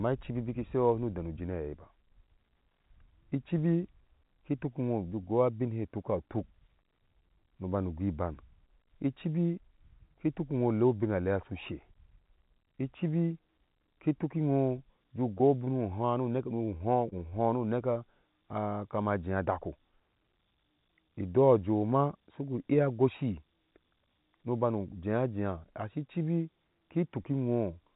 amma ichibi biki sheyo sinu dehnu gina aeilewho ba ichibi ki tuk iwho ju goa bin shetuka tuk nu baru gui bang ichiba to tuk iwho ule ubin leya su she ichbi ku tuk nwhoju goi ubin suho uho nu neka kema jea a dako idojoo ma shiigi iyah goshi nu bani jeya jeya ichibi ki tuk nwho